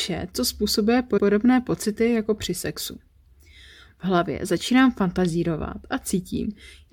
vše, co způsobuje podobné pocity jako při sexu. V hlavě začínám fantazírovat a cítím,